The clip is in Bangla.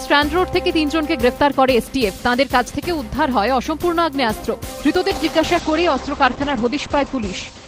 স্ট্র্যান্ড রোড থেকে তিনজনকে গ্রেফতার করে এসটিএফ তাদের কাছ থেকে উদ্ধার হয় অসম্পূর্ণ আগ্নেয়াস্ত্র ধৃতদের জিজ্ঞাসা করে অস্ত্র কারখানার হদিশ পায় পুলিশ